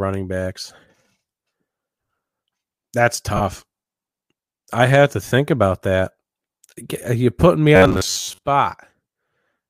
running backs? That's tough. I have to think about that. You're putting me on the spot.